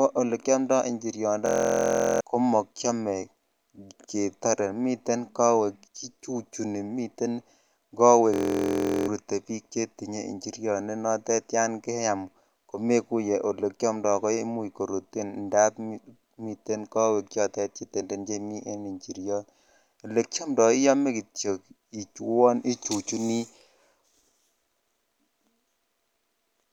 ko olekiomndo njiriondoni komokiome ketore, miten kowek kichuchuni miten kowek cherute biik chetinye njiriot nenotet yoon keam komekuye olekiomndo koimuch korutin ndab miten kowek chotet chetenden chemii en njiriot, elekiomndo iome kitiok kouon ichuchuni.